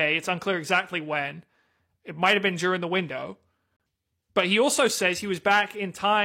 day. It's unclear exactly when. It might have been during the window. But he also says he was back in time